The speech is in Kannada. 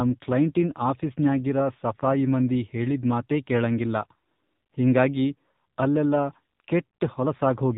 ನಂ ಕ್ಲೈಂಟಿನ್ ಆಫೀಸ್ನ್ಯಾಗಿರ ಸಫಾಯಿ ಮಂದಿ ಹೇಳಿದ್ ಮಾತೇ ಕೇಳಂಗಿಲ್ಲಾ ಹಿಂಗಾಗಿ ಅಲ್ಲೆಲ್ಲಾ ಕೆಟ್ ಹೊಲಸಾಗ್ಹೋಗಿತ್ತು